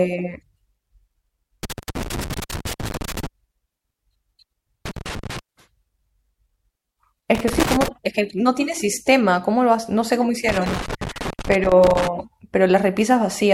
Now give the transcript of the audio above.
es que sí, como, es que no tiene sistema, cómo lo hace- no sé cómo hicieron, pero, pero las repisas vacías,